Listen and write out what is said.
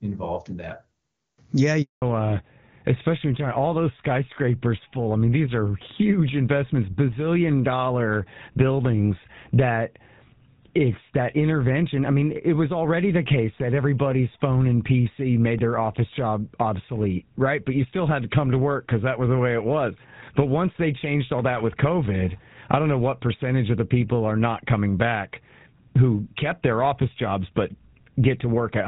involved in that. Yeah, you know uh, especially in China, all those skyscrapers full. I mean, these are huge investments, bazillion dollar buildings that it's that intervention. I mean, it was already the case that everybody's phone and PC made their office job obsolete, right? But you still had to come to work because that was the way it was. But once they changed all that with COVID, I don't know what percentage of the people are not coming back who kept their office jobs but get to work at